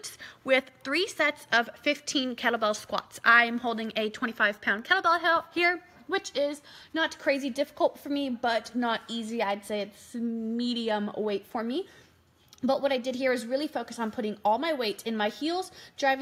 with three sets of 15 kettlebell squats. I am holding a 25 pound kettlebell here which is not crazy difficult for me, but not easy. I'd say it's medium weight for me. But what I did here is really focus on putting all my weight in my heels, driving